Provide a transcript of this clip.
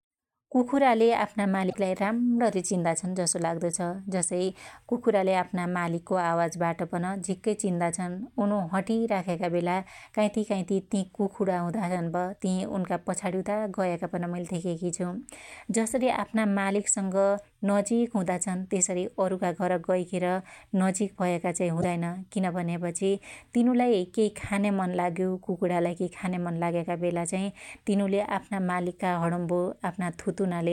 कुखुराले आफ्ना मालिकलाई राम्रणी चिन्दा छन जसो लाग्दो छ । जसै कुखुराले आफ्ना मालीकको आवाज बाट पन झीक्कै चिन्दा छन् । उनु हटीराख्याका बेला काइथिकाइथी त कुखुणा हुदा छन प ति उनकन पछाडीउदा गयाका पन मुइले धेक्याकी छु । जसरी आफ्ना मालिकसंग नजिक हुदाछन त्यसरी अरुका घर गैखेर नजिक भयाका चाइ हुदाइन, किन भन्यापछी तिनुलाइ केइ खान्यामन लाग्यो कुकुणालाई केइ खान मन लाग्याका बेला चाइ तिनुले आफ्ना मालिकका हण्म्बो आफ्ना थुतुनाले